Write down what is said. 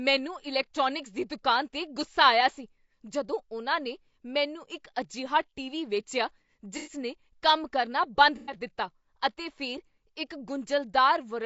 ਮੈਨੂੰ ਇਲੈਕਟ੍ਰੌਨਿਕਸ ਦੀ ਦੁਕਾਨ ਤੇ ਗੁੱਸਾ ਆਇਆ ਸੀ ਜਦੋਂ ਉਨ੍ਹਾਂ ਨੇ ਮੈਨੂੰ ਇੱਕ ਅਜਿਹਾ ਟੀਵੀ ਵੇਚਿਆ ਨੇ ਕੰਮ ਕਰਨਾ ਬੰਦ ਦਿੱਤਾ ਅਤੇ ਫਿਰ ਇੱਕ ਗੁੰਝਲਦਾਰ